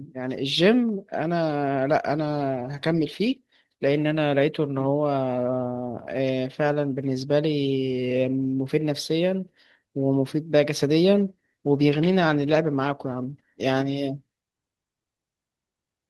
يعني الجيم انا لا انا هكمل فيه لان انا لقيته ان هو آه، فعلا بالنسبه لي مفيد نفسيا ومفيد بقى جسديا وبيغنينا عن اللعب معاكم يا عم يعني